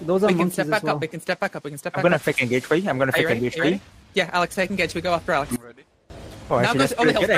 Those are we monkeys. We can step back well. up. We can step back up. We can step back. up. I'm gonna fake engage for you. I'm gonna fake engage for you. Yeah, Alex, Fake engage. We go after Alex. I'm ready. Oh, now goes over the hill.